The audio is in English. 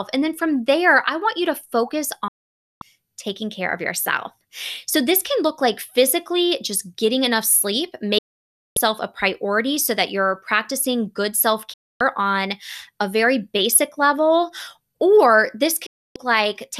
And then from there, I want you to focus taking care of yourself. So, this can look like physically just getting enough sleep, making yourself a priority so that you're practicing good self care on a very basic level. Or this can look like